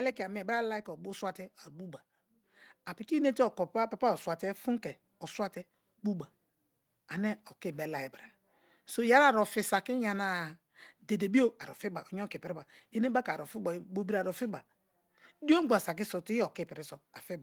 milki ame bra lalai ke swa te o bu ba. A piki inete papa punki swa te bu bo ane oke ibelaibra yeri a ofi saki yana-a, dede bo a ofibe, enebaka a ofiba, bobori a ofiba din ogbo asaki so te i okepri so a fiba